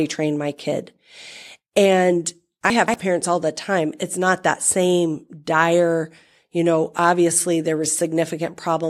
train my kid. And I have parents all the time. It's not that same dire, you know, obviously there was significant